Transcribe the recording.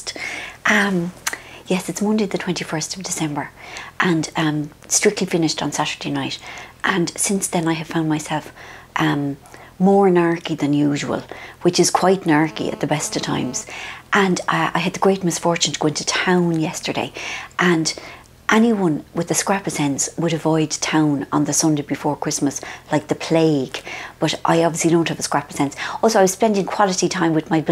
Um, yes, it's Monday the 21st of December and um, strictly finished on Saturday night. And since then, I have found myself um, more narky than usual, which is quite narky at the best of times. And uh, I had the great misfortune to go into town yesterday and Anyone with a scrap of sense would avoid town on the Sunday before Christmas like the plague, but I obviously don't have a scrap of sense. Also, I was spending quality time with my